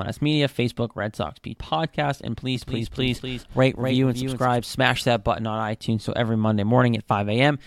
Media, Facebook, Red Sox Beat Podcast. And please, please, please rate, review, and subscribe. Smash that button on iTunes so every Monday morning at 5 a.m.